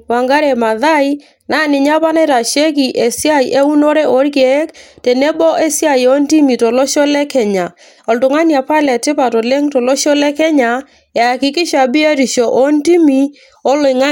wangari maathai, naa ninye apa naitasheiki esiai eunore oorkeek, tenebo we siai oo ntimi tolosho le kenya. oltungani apa le tipat oleng eyakikisha biotisho oontimi